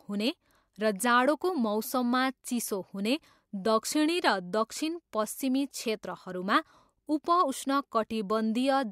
हुने र जाडोको मौसममा चिसो हुने दक्षिणी र दक्षिण पश्चिमी क्षेत्रहरूमा उप उष्णकटिबन्धीय